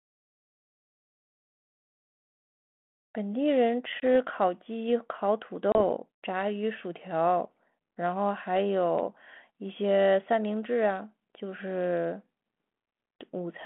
本地人吃烤鸡、烤土豆、炸鱼薯条，然后还有一些三明治啊，就是午